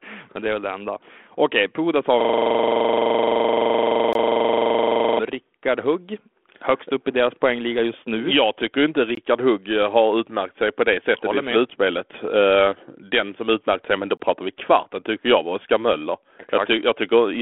men det är väl det enda. Okej, okay, Pudas har Rickard Hugg? högst upp i deras poängliga just nu. Jag tycker inte Rickard Hugg eh, har utmärkt sig på det sättet i slutspelet. Eh, den som utmärkt sig, men då pratar vi kvarten, tycker jag var Oskar Möller. Jag, ty jag, tycker i